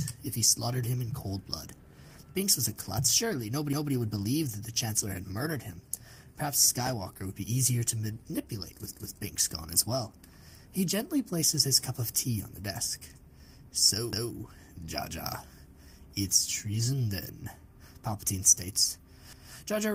if he slaughtered him in cold blood. Binks was a klutz. Surely nobody would believe that the Chancellor had murdered him. Perhaps Skywalker would be easier to manipulate with Binks gone as well. He gently places his cup of tea on the desk. So, Jar Jar, it's treason then, Palpatine states. Jar Jar